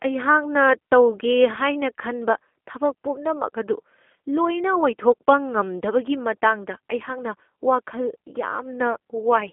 ꯑꯩꯍꯥꯛꯅ ꯇꯧꯒꯦ ꯍꯥꯏꯅ ꯈꯟꯕ ꯊꯕꯛꯄꯨꯝꯅꯃꯛ ꯑꯗꯨ ꯂꯣꯏꯅ ꯑꯣꯏꯊꯣꯛꯄ ꯉꯝꯗꯕꯒꯤ ꯃꯇꯥꯡꯗ ꯑꯩꯍꯥꯛꯅ ꯋꯥꯈꯜ ꯌꯥꯝꯅ ꯋꯥꯏ